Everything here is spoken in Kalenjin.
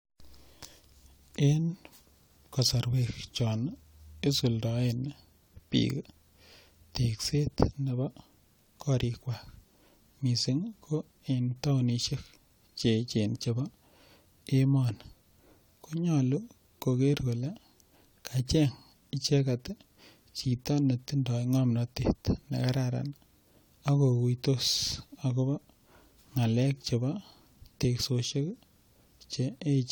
Eng kosorwek chon isuldaen biik tekset nebo korik kwach mising ko eng taonishek cheechen chebo emoni konyolu koker kole kacheng icheket chito netindoi ng'omnotet nekararan akokuytos akobo ng'alek chebo teksoshek che echen